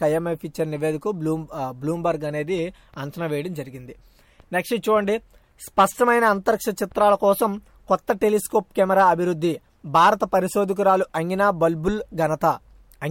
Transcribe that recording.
IMF ఇచ్చిన నివేదిక Bloom Bloomberg అనేది అంచనా వేయడం జరిగింది నెక్స్ట్ చూడండి స్పష్టమైన అంతరిక్ష చిత్రాల కోసం కొత్త టెలిస్కోప్ కెమెరా అభివృద్ధి భారత పరిశోధకురాలు అంగినా బల్బుల్ ఘనత